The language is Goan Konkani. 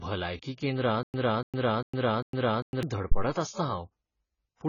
भलायकी केंद्रांत धडपडत आसतां हांव. पूण